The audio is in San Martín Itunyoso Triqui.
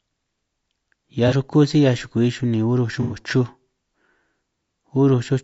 hiaj rukú si 'hiaj chukwi chuj ni uruj chuj chuj uruj